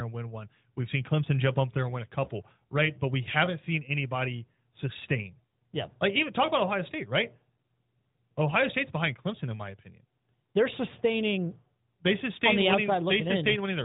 and win one. We've seen Clemson jump up there and win a couple, right? But we haven't seen anybody sustain. Yeah. Like even talk about Ohio State, right? Ohio State's behind Clemson in my opinion. They're sustaining they sustain on the winning, outside looking they sustain in. winning their